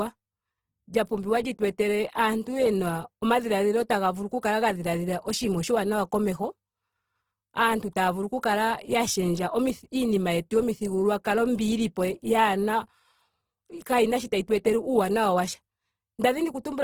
lya pumbiwa litu etele aantu yena omadhiladhilo taga vulu oku kala ga dhiladhila oshinima oshaanawa komeho. aantu taya vulu oku kala ya shendja omithi iinima yetu yomithigululwakalo mbili yilipo yaana kaayina shoka tayi tu etele uuwanawa washa. Na dhini oku tumba